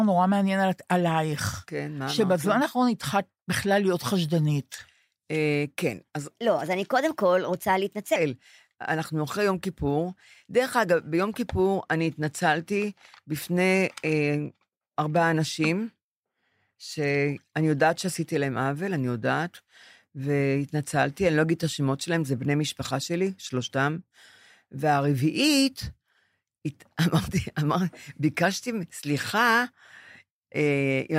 נורא מעניין על, עלייך. כן, מה אמרת? שבזמן האחרון התחלת בכלל להיות חשדנית. אה, כן, אז לא, אז אני קודם כל רוצה להתנצל. אנחנו אחרי יום כיפור. דרך אגב, ביום כיפור אני התנצלתי בפני אה, ארבעה אנשים, שאני יודעת שעשיתי להם עוול, אני יודעת, והתנצלתי, אני לא אגיד את השמות שלהם, זה בני משפחה שלי, שלושתם. והרביעית, הת... אמרתי, אמר, ביקשתי סליחה אה, עם